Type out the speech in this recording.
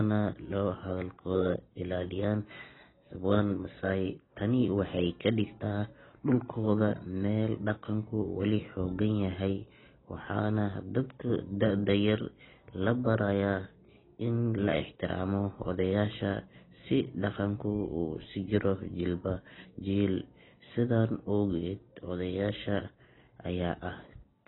badanaa lagu aaminaa odayaasha. Sababta ugu weyn ee hadalkooda muhiimka u yahay waa in ay ilaalinayaan kala dambeynta, xushmadda iyo dhaqanka suuban ee Masai. Tani waxay ka dhigtay dhulkooda meel dhaqanku wali xooggan yahay, waxaana dadka da’da yar la barayaa in la ixtiraamo odayaasha si dhaqanku u sii jiro jiilba jiil. Sidan awgeed, odayaasha ayaa ah